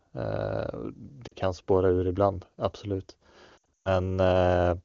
det kan spåra ur ibland, absolut. Men eh,